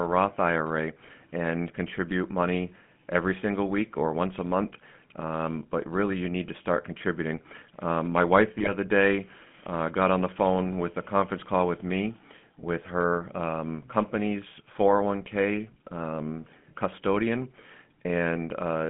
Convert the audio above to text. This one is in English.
a Roth IRA and contribute money every single week or once a month. Um, but really, you need to start contributing. Um, my wife the other day uh, got on the phone with a conference call with me with her um, company's 401k custodian, and uh,